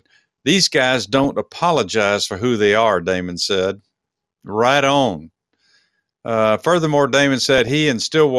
These guys don't apologize for who they are, Damon said. Right on. Uh, furthermore, Damon said he and Stillwater